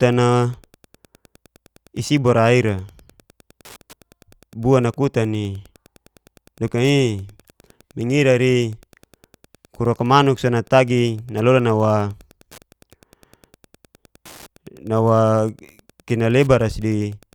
i'si bora ira, bua nakutan'i. nakuk iy mingirari kuroka manuk sa natagi nawa kena lebara sidi.